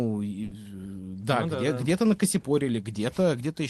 и, э, да, ну, где, да, да. где-то накосипорили, где-то, где-то